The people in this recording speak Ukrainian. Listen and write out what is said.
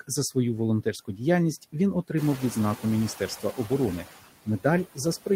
за свою волонтерську діяльність він отримав відзнаку Міністерства оборони медаль за